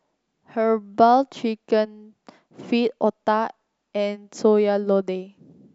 herbal chicken feet otah and Sayur Lodeh